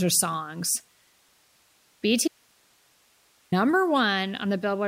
are songs. BTS number one on the Billboard